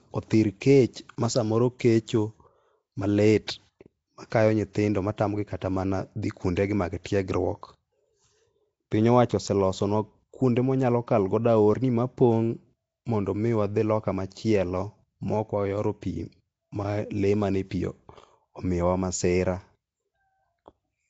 othir kech ma samoro kecho malit, makayo nyithindo ma tamogi kata mana dhi kwondegi mag tiegruok. Piny owacho oselosonwa kwonde mwa nyalo kalo godo aorni mapong' mondo omi wadhi loka machielo mok wayoro pi, ma lee manie pi omiyowa masira.